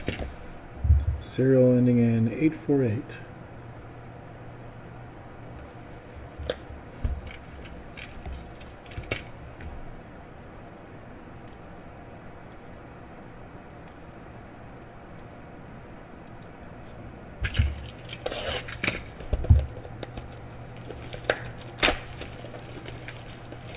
Serial ending in 848.